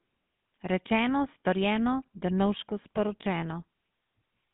Rečeno, storjeno, Drnovšku sporočeno.